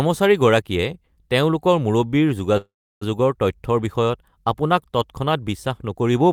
কৰ্মচাৰীগৰাকীয়ে তেওঁলোকৰ মুৰব্বীৰ যোগাযোগৰ তথ্যৰ বিষয়ত আপোনাক তৎক্ষণাত বিশ্বাস নকৰিবও